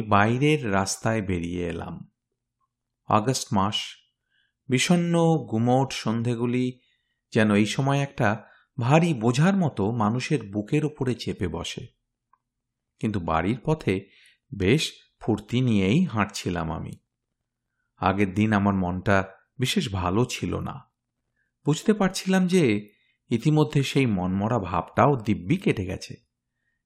বাইরের রাস্তায় বেরিয়ে এলাম অগস্ট মাস বিষণ্ন গুমোট সন্ধেগুলি যেন এই সময় একটা ভারী বোঝার মতো মানুষের বুকের ওপরে চেপে বসে কিন্তু বাড়ির পথে বেশ ফুর্তি নিয়েই হাঁটছিলাম আমি আগের দিন আমার মনটা বিশেষ ভালো ছিল না বুঝতে পারছিলাম যে ইতিমধ্যে সেই মনমরা ভাবটাও দিব্যি কেটে গেছে